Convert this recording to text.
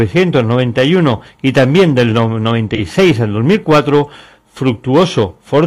1991 y también del 96 al 2004, Fructuoso Fortu